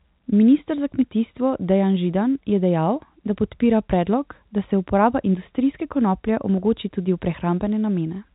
Minister za kmetijstvo Dejan Židan je dejal, da podpira predlog, da se uporaba industrijske konoplje omogoči tudi v prehrambene namene.